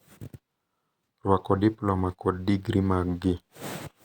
Rwako diploma kod digri maggi.